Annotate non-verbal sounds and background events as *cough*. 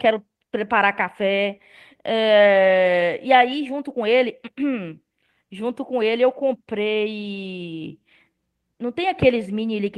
quero preparar café. É, e aí, junto com ele, *clears throat* junto com ele, eu comprei. Não tem aqueles mini